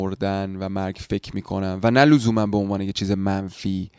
مردن و مرگ فکر میکنم و نه لزوما به عنوان یه چیز منفی